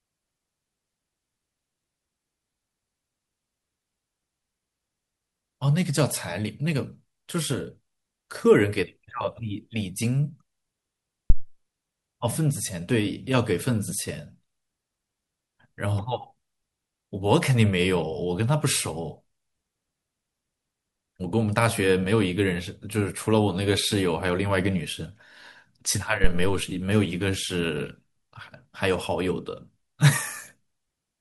哦，那个叫彩礼，那个就是客人给的叫礼礼金哦，份子钱，对，要给份子钱。然后我肯定没有，我跟他不熟，我跟我们大学没有一个人是，就是除了我那个室友，还有另外一个女生，其他人没有是没有一个是还还有好友的。